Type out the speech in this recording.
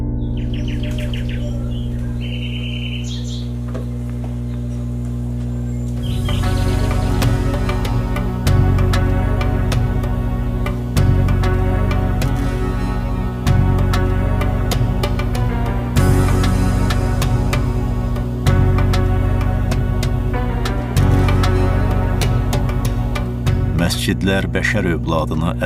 məscidlər bəşər övladını